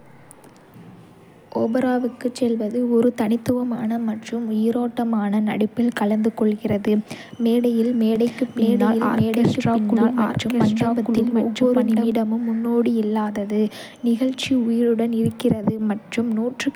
ஓபராவுக்குச் செல்வது ஒரு தனித்துவமான மற்றும் உயிரோட்டமான நடிப்பில் கலந்துகொள்கிறது. மேடையில், மேடைக்குப் பின்னால், ஆர்கெஸ்ட்ரா குழி மற்றும் மண்டபத்தில், ஒவ்வொரு நிமிடமும் முன்னோடியில்லாதது. நிகழ்ச்சி உயிருடன் இருக்கிறது மற்றும்